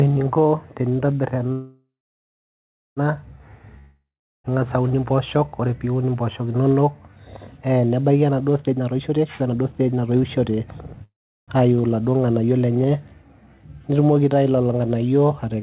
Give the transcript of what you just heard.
eninko tenintobir ena ing'asa aun impooshok, kore piun impooshok inonok ee nebaiki enaduo stage natoishote ashu enaduo stage naitoishote ayiu iladuo ng'anayio lenye, nitumoki aitayu lelo ng'anayio